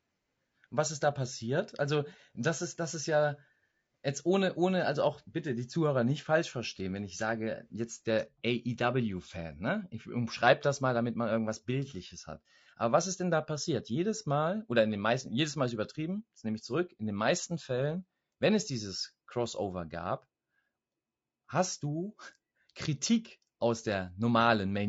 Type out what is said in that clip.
Was ist da passiert? Also, das ist, das ist ja jetzt ohne, ohne, also auch bitte die Zuhörer nicht falsch verstehen, wenn ich sage, jetzt der AEW-Fan, ne? Ich umschreibe das mal, damit man irgendwas Bildliches hat. Aber was ist denn da passiert? Jedes Mal, oder in den meisten, jedes Mal ist übertrieben, das nehme ich zurück, in den meisten Fällen, wenn es dieses Crossover gab, hast du Kritik aus der normalen